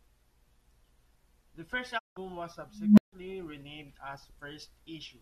The first album was subsequently renamed as "First Issue".